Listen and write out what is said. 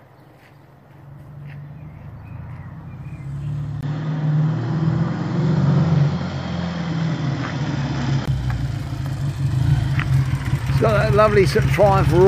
got that lovely sort of triumph